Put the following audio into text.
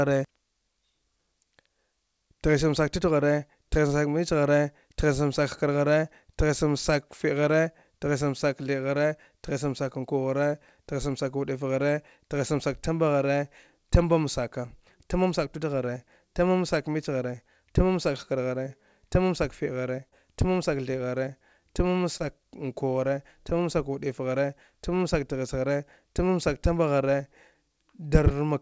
ghare, tghesen msaka hkar ghare, tghesen msaka ghare, tghesen msaka th'ed ghare, tghese msaka uku ghare, tghesen msak wu'if ghare, tghese msak tighes- ghare, tighes msak tmba ghare, tmban msaka, mban msak titghare, tmba msak mice ghare timba msak hkar ghare, tmban msak fe'e ghare, tmba msak thed ghare, tmba msak wuku ghare, tmba msak wu'if ghare, tmba msak tghes ghare, tmba msaka tmba ghare, darmlake